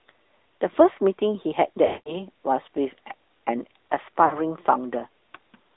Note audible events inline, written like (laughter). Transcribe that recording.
the first meeting he had that was with (noise) an aspiring founder